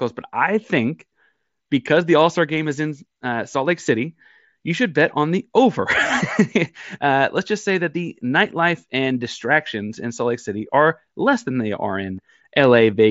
but I think because the All Star game is in uh, Salt Lake City, you should bet on the over. uh, let's just say that the nightlife and distractions in Salt Lake City are less than they are in LA,